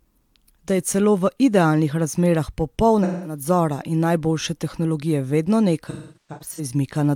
Da je celo v idealnih razmerah popolnega nadzora in najboljše tehnologije vedno nekaj, kar se izmika